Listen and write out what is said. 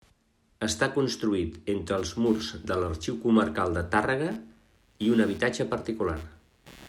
Està construït entre els murs de l'Arxiu comarcal de Tàrrega i un habitatge particular.